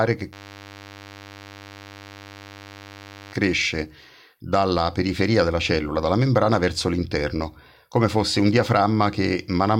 che cresce dalla periferia della cellula, dalla membrana verso l'interno, come fosse un diaframma che mano a